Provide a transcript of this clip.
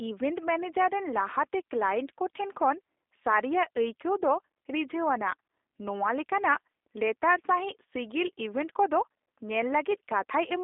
Event manager ᱨᱮᱱ ᱞᱟᱦᱟᱛᱮ client ᱠᱚ ᱴᱷᱮᱱ ᱠᱷᱚᱱ ᱥᱟᱹᱨᱤᱭᱟᱜ ᱟᱹᱭᱠᱟᱹᱣ ᱫᱚ ᱨᱤᱡᱷᱟᱹᱣᱟᱱᱟᱜ ᱾ ᱱᱚᱶᱟ ᱞᱮᱠᱟᱱᱟᱜ ᱞᱮᱛᱟᱲ ᱥᱟᱹᱦᱤᱡ ᱥᱤᱜᱤᱞ ᱤᱵᱷᱮᱱᱴ ᱠᱚᱫᱚ ᱧᱮᱞ ᱞᱟᱹᱜᱤᱫ ᱠᱟᱛᱷᱟᱭ